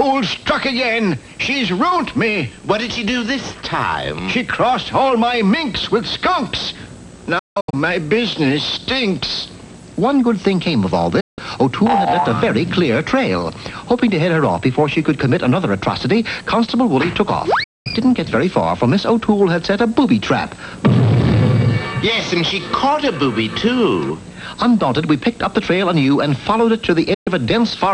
O'Toole struck again. She's ruined me. What did she do this time? She crossed all my minks with skunks. Now my business stinks. One good thing came of all this. O'Toole had left a very clear trail. Hoping to head her off before she could commit another atrocity, Constable Woolley took off, but didn't get very far, for Miss O'Toole had set a booby trap. Yes, and she caught a booby, too. Undaunted, we picked up the trail anew and followed it to the edge of a dense